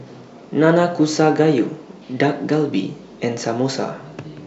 Nanakusa Gayu Dak Galbi and Samosa